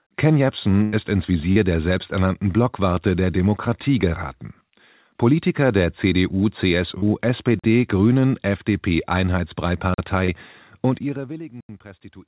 Ken Jepsen ist ins Visier der selbsternannten Blockwarte der Demokratie geraten. Politiker der CDU, CSU, SPD, Grünen, FDP Einheitsbreipartei und ihre willigen Prostituierten